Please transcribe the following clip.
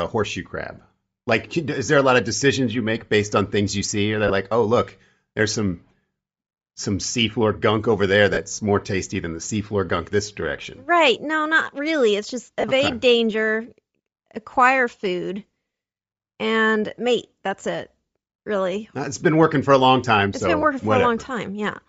a horseshoe crab? Like, is there a lot of decisions you make based on things you see? Are they like, oh, look, there's some some seafloor gunk over there that's more tasty than the seafloor gunk this direction? Right. No, not really. It's just evade okay. danger, acquire food, and mate. That's it, really. It's been working for a long time. It's so been working for whatever. a long time, yeah.